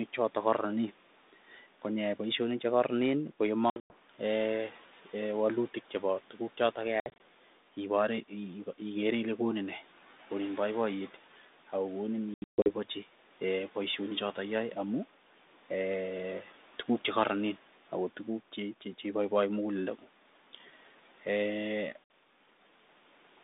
chotok koroneen, konyai paishonik chekoraneen, ko yemong' ee walutik chepo tukuk chotok keyai, ipore ii- i- ikere ile konin ne, konin paipayet akokonin ii paipachi paishonik chotok iyae amu tukuk chekoroneen, ako tukuk che che chepaipai mukuleldo.